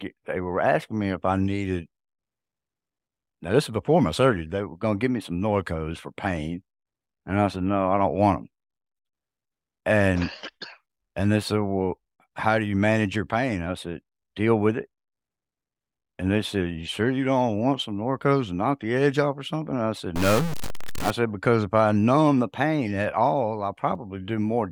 get, they were asking me if I needed now, this is before my surgery. They were going to give me some Norcos for pain. And I said, no, I don't want them. And, and they said, well, how do you manage your pain? I said, deal with it. And they said, you sure you don't want some Norcos to knock the edge off or something? And I said, no. I said, because if I numb the pain at all, I probably do more